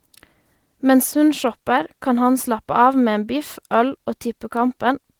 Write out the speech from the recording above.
Mens hun shopper, kan han slappe av med en biff, øl og tippekampen